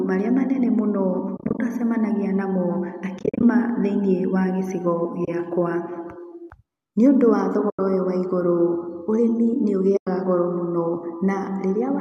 marĩa manene mũno mũndũ acemanagia namo akĩrĩma thĩinĩ wa gĩcigo gĩakwa. Nĩ ũndũ wa thogora ũyũ wa igũrũ ũrĩmi nĩ ũgĩaga goro mũno na rĩrĩa